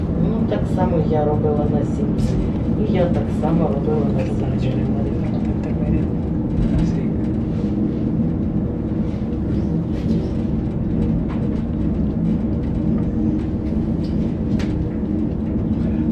Ну, так само я робила на сім'ї. І я так само робила на сім'ї.